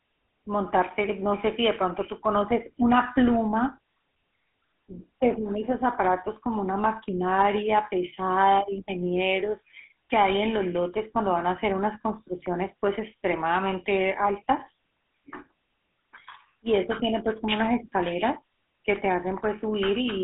montarse, no sé si de pronto tú conoces una pluma, que son esos aparatos como una maquinaria pesada, de ingenieros que hay en los lotes cuando van a hacer unas construcciones pues extremadamente altas y eso tiene pues como unas escaleras que te hacen pues subir y,